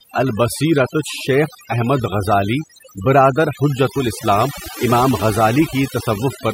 البصيرة شیخ احمد غزالی برادر حجۃ الاسلام امام غزالی کی تصوف پر